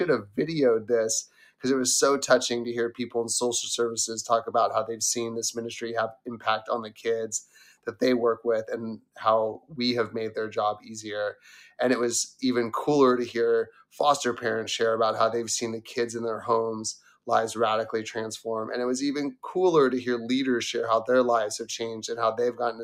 have videoed this because it was so touching to hear people in social services talk about how they've seen this ministry have impact on the kids that they work with and how we have made their job easier. And it was even cooler to hear foster parents share about how they've seen the kids in their homes lives radically transform and it was even cooler to hear leaders share how their lives have changed and how they've gotten to